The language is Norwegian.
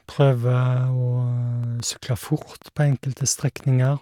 Prøver å sykle fort på enkelte strekninger.